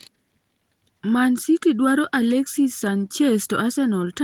Man city dwaro Alexis Sanchez to Arsenal